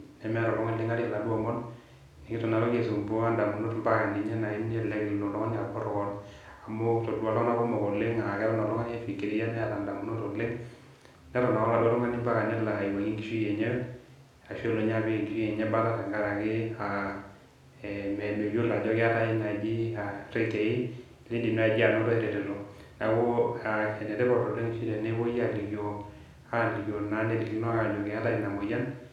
nemeeta oltung'ani ling'arie laduo omon nekiton inatoki aisumbua ndamunot mpaka ninye naa nelelek elo oltung'ani abor koon amu kitodua iltung'anak kumok oleng' aa keton oltung'ani aifikiria neeta ndamunot oleng', neton ake oladuo tung'ani mpaka nelo aiwuang'ie enkishui enye ashu elo nye apik enkishui enye embata tenkaraki aa ee meyiolo ajo keetai naaji aa iretei liindim naaji anoto eretoto. Neeku aa ene tipat oleng' oshi tenepuoi aalikio aalikio naa nelikini iltung'anak ajo eetai ina moyian.